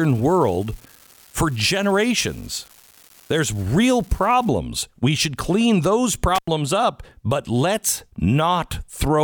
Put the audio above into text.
world for generations. There's real problems. We should clean those problems up, but let's not throw